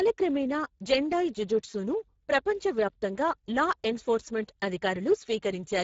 కాలక్రమేణా, జెండాయ్ జుజుట్సును ప్రపంచవ్యాప్తంగా లా ఎన్ఫోర్స్మెంట్ అధికారులు స్వీకరించారు